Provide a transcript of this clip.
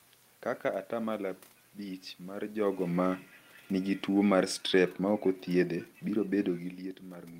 Kaka 5% mar jogo ma nigi tuo mar strep ma ok othiedhe biro bedo gi liet mar